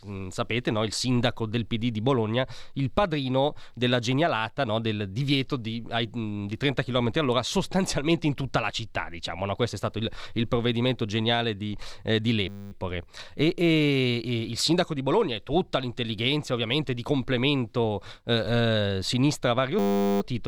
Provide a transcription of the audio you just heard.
mh, mm, sapete, no? il sindaco del PD di Bologna, il padrino della genialata no? del divieto di, ai, mh, mm, di 30 km all'ora sostanzialmente in tutta la città, diciamo, no? questo è stato il, il provvedimento geniale di, eh, di Lepore. E, e, e, il sindaco di Bologna e tutta l'intelligenza ovviamente di complemento eh, eh sinistra a vario titolo